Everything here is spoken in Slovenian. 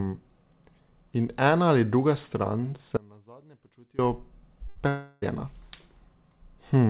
in ena ali druga stran se opeharjena, hmmm.